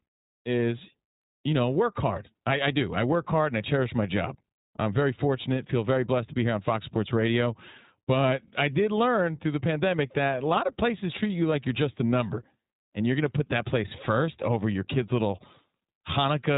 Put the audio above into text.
is you know, work hard. I, I do. I work hard and I cherish my job. I'm very fortunate, feel very blessed to be here on Fox Sports Radio. But I did learn through the pandemic that a lot of places treat you like you're just a number. And you're going to put that place first over your kid's little Hanukkah